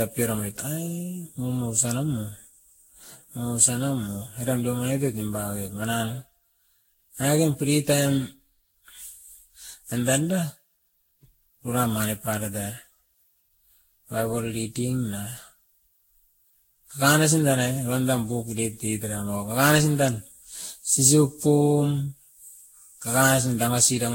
kiriapia ramit ai, mumo osanum mo, osan umo. Eran biop amatioit nimpa oit manan nangakaim free time andan da, uraim manit paraiet te. Raigol dikin na kakanasin danai randam buk u det e tera mo kakanasin tan sisiop pum kakaisin damasi